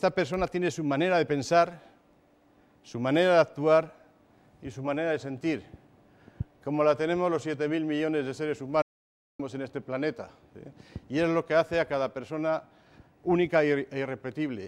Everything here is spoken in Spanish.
esta persona tiene su manera de pensar, su manera de actuar y su manera de sentir, como la tenemos los 7.000 millones de seres humanos estamos en este planeta. ¿eh? Y es lo que hace a cada persona única e irrepetible.